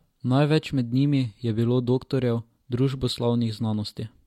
Največ med njimi je bilo doktorjev družboslovnih znanosti.